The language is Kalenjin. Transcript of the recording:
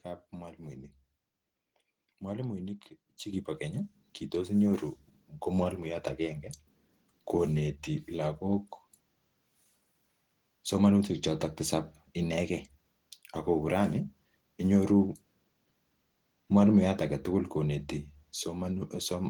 mwalimuinik mwalimuinik chekipo keny kitos inyoru ngo mwalimuyat akenge koneti lakok somanutik choton tisab inekei ako rani inyoru mwalimuyat agetugul koneti